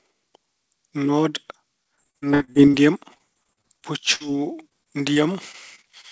nooda, nagge ndiyam, puccu ndiyam,